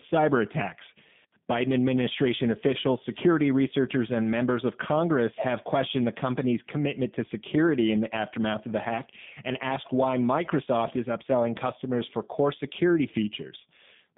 cyber attacks. Biden administration officials, security researchers, and members of Congress have questioned the company's commitment to security in the aftermath of the hack and asked why Microsoft is upselling customers for core security features.